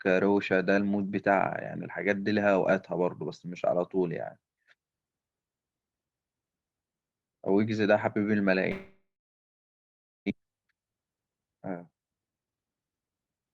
روشة ده المود بتاعها يعني الحاجات دي لها اوقاتها برضه بس مش على طول يعني ويجز ده حبيب الملايين آه.